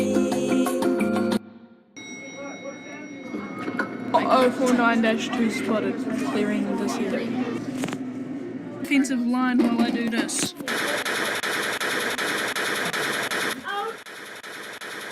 049-2 spotted, clearing the city. Defensive line while I do this.